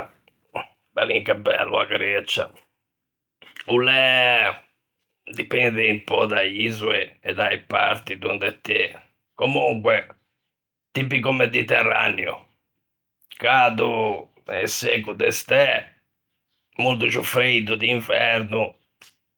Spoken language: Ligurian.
bellin che bello a Grecia, o l'é - dipende un pö da-e isoe e da-e parti donde t'ê - comonque tipico mediterraneo, cado e secco de stæ, molto ciù freido d'inverno,